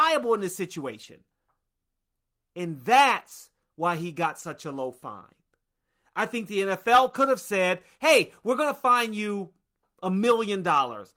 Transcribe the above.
liable in this situation. And that's why he got such a low fine. I think the NFL could have said, hey, we're going to fine you a million dollars,